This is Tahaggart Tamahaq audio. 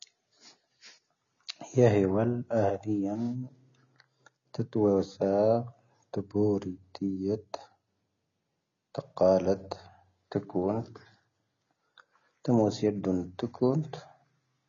ⵢⴻⵀⵉ ⵡⴰⵍ ⴰⵀⴷⵉⵢⴰⵏ ⵜⴰⴷⵡⴰⵙⵙⴰ ⵜⴰⴱⵓⵔⵉ ⵙⴻ ⵜⴰⵇⴰⴰⵍⵜ ⵜⴰⵇⵡⴰ ⵜⴰⵎⴰⵙⵉⵢⴰ ⵜⴰⵇ ⵎⵓⵙⵉⵎⴰⵜⵜⵉⵢⴻⵜ ⵡⴰⵔⵜⵉⵇⴻⴷ